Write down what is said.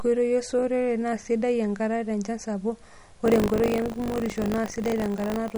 enkoitoi esotore naa sidai nkata tenchan sapuk. Ore enkoitoi engumotisho naa sidai tenkata naatoyio